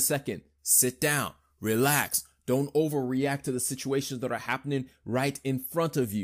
second, sit down, relax, don't overreact to the situations that are happening right in front of you.